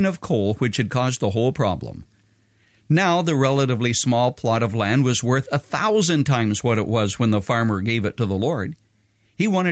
of coal which had caused the whole problem. Now the relatively small plot of land was worth a thousand times what it was when the farmer gave it to the Lord. He wanted